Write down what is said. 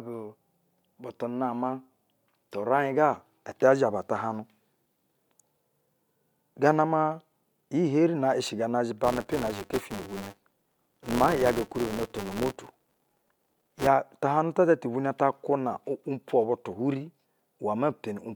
bu, bu tu nama tu uraiƞ ga ata zha ba tahaƞnu, gano iyi heri na i shiga na, zhna zha kefi ni-ivwunɛ, nu maa ‘yaga ukwuribi no tono umotu. Ya, tahaƞnu ta ata ti-ivwunɛ ta kwuna o’umpwo butu uhwuri, iwɛ peni o’umpwo